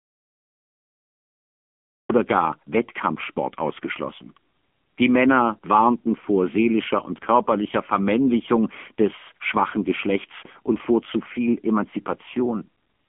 oder gar Wettkampfsport ausgeschlossen. Die Männer warnten vor seelischer und körperlicher Vermännlichung des schwachen Geschlechts und vor zu viel Emanzipation.